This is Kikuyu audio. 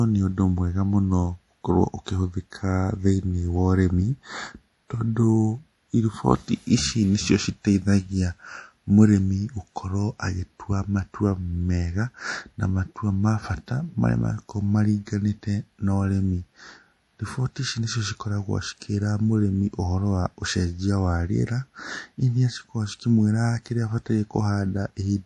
ní úndú mwega múno gúkorúo úkíhúthíka thíiní wa úrími túndú, riboti ici nicio citeithagia múrímí gúkorúo agítua matua mega, na matua ma bata maría mangíkorúo maringaníte na úrími. Riboti ící nícío cíkoragúo cikíra múrími úhoro wa úcenjia wa ríera, iria cikoragúo cikímwíra kíría abataire gúkorúo akíhanda ihiĩnda